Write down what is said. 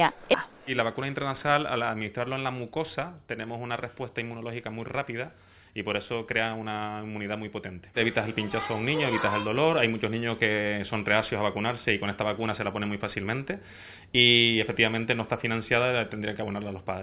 es Y la vacuna intranasal, al administrarlo en la mucosa, tenemos una respuesta inmunológica muy rápida y por eso crea una inmunidad muy potente. Evitas el pinchazo a un niño, evitas el dolor, hay muchos niños que son reacios a vacunarse y con esta vacuna se la pone muy fácilmente y efectivamente no está financiada, tendría que abonarla a los padres.